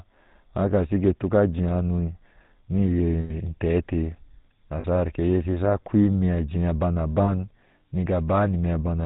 haka shinga toh ajee hano, ni iye inteh te nasar ke ye shisha kɔɔ ime a jee abam aban niga ba abanoban